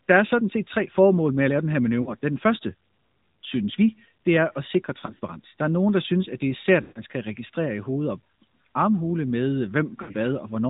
Der er sådan set tre formål med at lave den her manøvre. Den første, synes vi, det er at sikre transparens. Der er nogen, der synes, at det er sært, skal registrere i hoved og armhule med, hvem gør hvad og hvornår